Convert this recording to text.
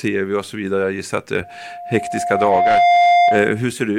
tv och så vidare, jag gissar att det är hektiska dagar. Eh, hur ser det